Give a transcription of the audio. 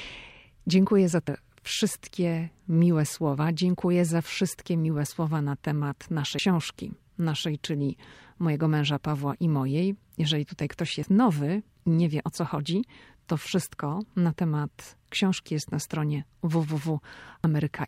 Dziękuję za te wszystkie miłe słowa. Dziękuję za wszystkie miłe słowa na temat naszej książki. Naszej, czyli mojego męża Pawła i mojej. Jeżeli tutaj ktoś jest nowy i nie wie o co chodzi, to wszystko na temat książki jest na stronie www.amerykaimy.pl.